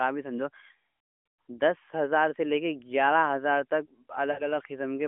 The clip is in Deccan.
کروں تو دس ہزار سے لے کے گیارہ ہزار تک الگ الگ قسم کے